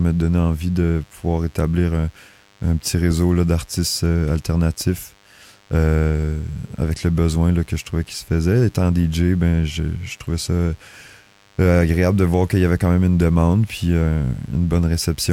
m'a donné envie de pouvoir établir un, petit réseau d'artistes alternatifs avec le besoin là, que je trouvais qui se faisait. Étant DJ, ben je, je trouvais ça euh, agréable de voir qu'il y avait quand même une demande, puis euh, une bonne réception